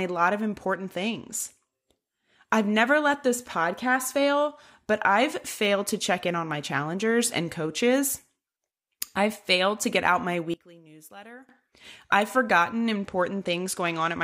a lot of important things. I've never let this podcast fail, but I've failed to check in on my challengers and coaches. I've failed to get out my weekly newsletter. I've forgotten important things going on at my